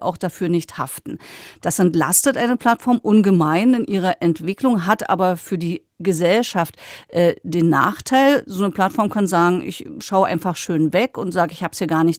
auch dafür dafür nicht haften. Das entlastet eine Plattform ungemein in ihrer Entwicklung, hat aber für die Gesellschaft. Äh, den Nachteil, so eine Plattform kann sagen, ich schaue einfach schön weg und sage, ich habe es hier gar nicht